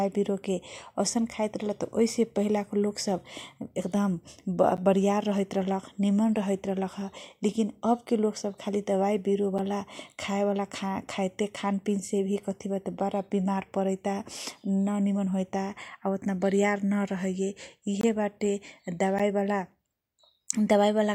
बिरू के औसन खाइत रहल त ओइसे पहिला के लोग सब एकदम बरीयार रहैत रहल खा निमन रहैत रहल खा लिकिन अब के लोग सब खाली दबाइ बिरू बाला खाए बाला खाइता खान पिन से भी कथी बा के भी बारा बिमार परैता न निमन होइता आ ओतना बरियार ना रहैए इहे बाटे दबाइ बाला। दबाइ बाला